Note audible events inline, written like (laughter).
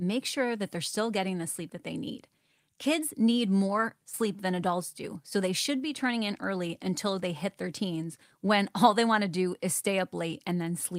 make sure that they're still getting the sleep that they need. Kids need more sleep than adults do, so they should be turning in early until they hit their teens when (laughs) all they want to do is stay up late and then sleep